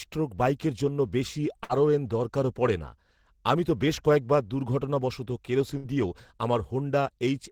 stroke বাইকের জন্য বেশি আরওএন দরকারও পড়ে না আমি তো বেশ কয়েকবার দুর্ঘটনাবশত কেরোসিন দিয়েও আমার হোন্ডা এইচ